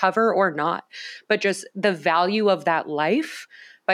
or not. But just the value of that life by